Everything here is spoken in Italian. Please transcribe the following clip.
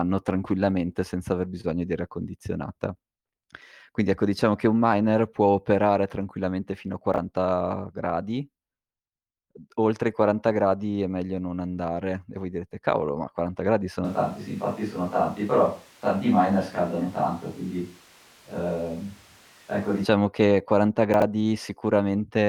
vanno tranquillamente senza aver bisogno di aria condizionata. Quindi ecco, diciamo che un miner può operare tranquillamente fino a 40 gradi. Oltre i 40 gradi è meglio non andare. E voi direte, cavolo, ma 40 gradi sono tanti. Sì, infatti sono tanti, però tanti miner scaldano tanto, quindi... Eh, Ecco, diciamo che 40 gradi sicuramente